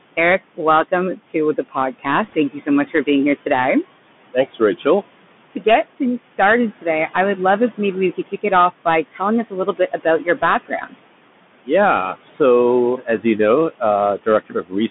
Eric, welcome to the podcast. Thank you so much for being here today. Thanks, Rachel to get things started today, I would love if maybe you could kick it off by telling us a little bit about your background. Yeah. So, as you know, uh, director of